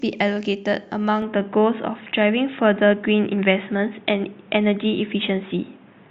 be allocated among the goals of driving further green investments and energy efficiency